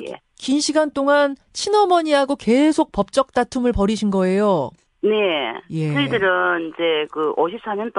그긴 예. 시간 동안 친어머니하고 계속 법적 다툼을 벌이신 거예요. 네. 예. 저희들은 이제 그 54년